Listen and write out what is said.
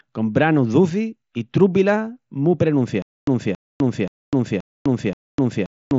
con branus ducis i trúbilas mu prenunciás,